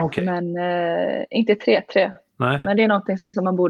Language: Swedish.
okay. Men eh, inte 3-3. Men det är någonting som man borde